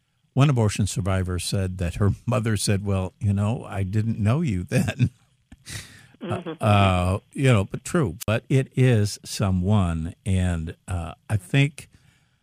one abortion survivor said, that her mother said, Well, you know, I didn't know you then. Mm-hmm. Uh, uh, you know, but true, but it is someone. And uh, I think